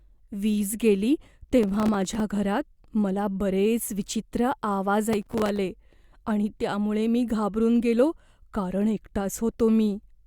वीज गेली तेव्हा माझ्या घरात मला बरेच विचित्र आवाज ऐकू आले आणि त्यामुळे मी घाबरून गेलो कारण एकटाच होतो मी.